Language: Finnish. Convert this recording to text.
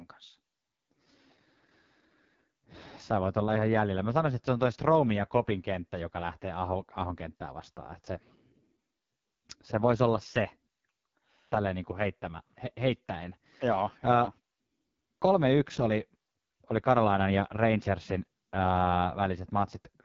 kanssa. Sä voit olla ihan jäljellä. Mä sanoisin, että se on toista Roomin ja Kopin kenttä, joka lähtee Ahon, Ahon kenttää vastaan. Että se, se voisi olla se, tälleen niin kuin heittämä, he, heittäen. Joo, joo. 3-1 oli, oli Carolinan ja Rangersin uh, väliset matsit